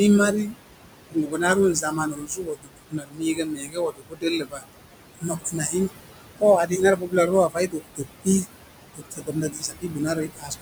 mari n ogən a ruun zamanurə sə wodub gomənak miigə n me̱s minge wodub pu dəllə pa. Nok ina n iin, ko̱o̱uwaa de'narə boblarə roo ak fai dəg tops pii, dəpsa domda de'sas pi ɓunarə kaaska